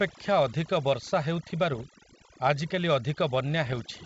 ପୂର୍ବାପେକ୍ଷା ଅଧିକ ବର୍ଷା ହେଉଥିବାରୁ ଆଜିକାଲି ଅଧିକ ବନ୍ୟା ହେଉଛି।